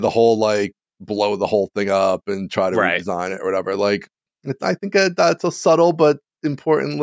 the whole like blow the whole thing up and try to right. redesign it or whatever. Like I think that's a subtle but important